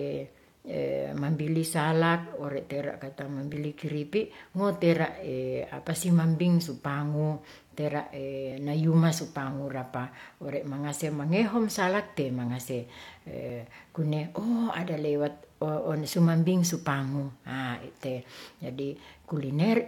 mambili salak ore' tera kata mambili kiripik ngotera' apasi mambing su pangu tera' nayuma su pangu rapa ore mangase mangehom salak te mangase kune oo ada lewat onsumambing su pangu haa te jadi kuliner